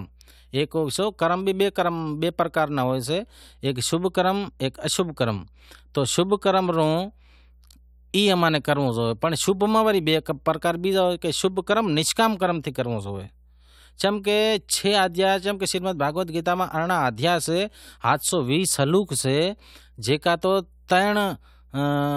کرم بھی بئے پرکار را ہوئیسیں ہیک شبھ کرم ایک اشبھ کرم، شبھ کرم رو وڑے ای کرنڑو زائے، وڑے شبھ کرم را بھی بئے کرم ہوئیں تا، شبھ کرم نشکام کرم، چمکہ شریمد بھگوت گیتا ماہ ارڑنہاں آدھیا سیں ہاتھ سو ویہہ سلوک سیں زے ترن